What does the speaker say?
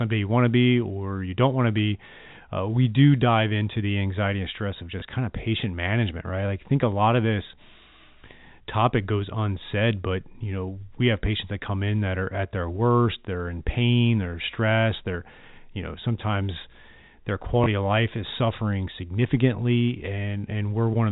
someday you want to be or you don't want to be, uh, we do dive into the anxiety and stress of just kind of patient management, right? Like, I think a lot of this topic goes unsaid, but you know, we have patients that come in that are at their worst, they're in pain, they're stressed, they're, you know, sometimes their quality of life is suffering significantly and and we're one of